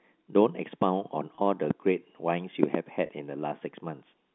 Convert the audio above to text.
don't expound on all the great wines you have had in the last six months